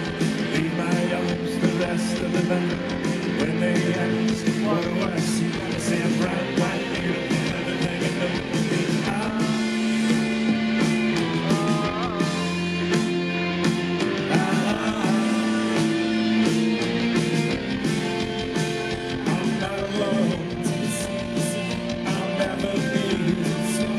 Leave my arms the rest of the night. When they ask, what do I see? I say I'm right.